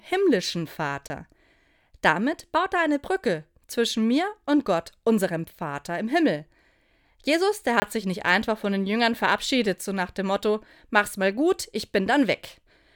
himmlischen Vater. Damit baut er eine Brücke zwischen mir und Gott, unserem Vater im Himmel. Jesus, der hat sich nicht einfach von den Jüngern verabschiedet, so nach dem Motto, mach's mal gut, ich bin dann weg,